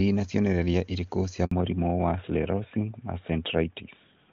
na cionereria irĩkũ cia mũrimũ wa sclerosing mesenteritis?